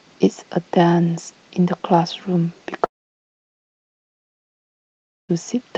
it's A dance in the classroom because to sit